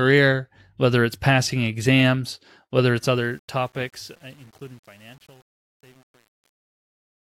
career, whether it's passing exams, whether it's other topics, uh, including financial, saving for your future